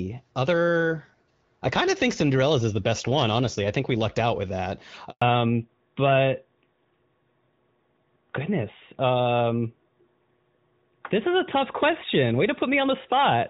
other. I kind of think Cinderella's is the best one, honestly. I think we lucked out with that. Um, but goodness, um, this is a tough question. Way to put me on the spot.